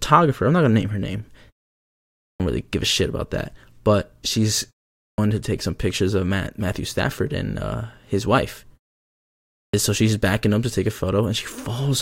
photographer, I'm not gonna name her name. don't really give a shit about that, but she's going to take some pictures of Matt, Matthew Stafford and uh, his wife. And so she's backing up to take a photo, and she falls